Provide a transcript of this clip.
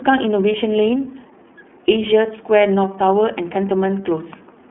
Tukang Innovation Lane Asia Square North Tower and Cantonment Close